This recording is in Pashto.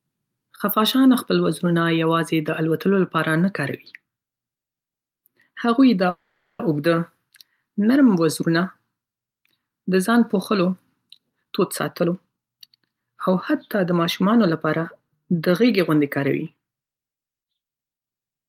خفاشان خپل وزرونه یوازې د الوتلو لپاره نه کاروي. هغوی دا اوږده، نر م وزرونه د ځان پوښلو، تود ساتلو، او حتی د ماشومانو لپاره د غېږې غوندې کاروي.